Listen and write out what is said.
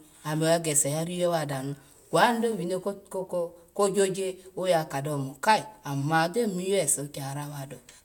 owo ya kese yawa riyo wadanu kweyi nu gyo winokoko gyo gya akado mu kai ami ma ogyo miyo ese oya wa ra dawo,